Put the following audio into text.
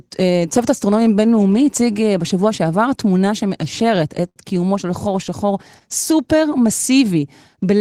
אה, צוות אסטרונומים בינלאומי הציג אה, בשבוע שעבר תמונה שמאשרת את קיומו של חור שחור סופר מסיבי